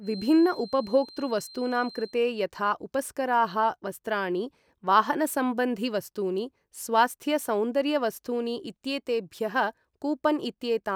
विभिन्न उपभोक्तृ वस्तूनां कृते यथा उपस्कराः, वस्त्राणि, वाहनसंबन्धि वस्तूनि, स्वास्थ्य सौन्दर्य वस्तूनि इत्येतेभ्यः कूपन् इत्येतान्